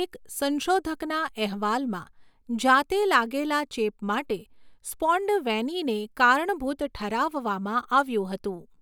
એક સંશોધકના અહેવાલમાં જાતે લાગેલા ચેપ માટે સ્પૉન્ડવેનીને કારણભૂત ઠરાવવામાં આવ્યું હતું.